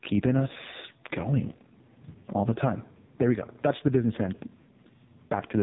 keeping us going all the time. There we go. That's the business end. Back to the